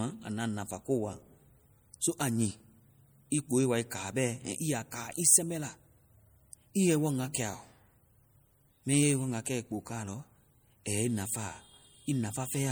ma, a na nafa ko wa. So a nyii i kpoewae kaa bɛ. Ii ya kaa ii sɛmbɛ la. I yɛ i waŋga kɛ aɔ. Bɛma ya i waŋga kɛe kpoka lɔ, a yɛ ii nafa